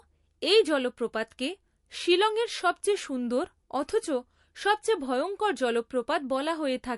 এই জলপ্রপাতকে শিলংয়ের সবচেয়ে সুন্দর অথচ সবচেয়ে ভয়ঙ্কর জলপ্রপাত বলা হয়ে